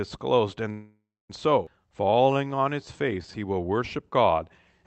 disclosed, and so, Falling on his face, he will worship God